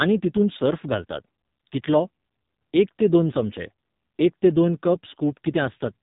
आनी तितूंत सर्फ घालतात. कितलो? एक ते दोन चमचे, एक ते दोन कप स्कूप कितें आसता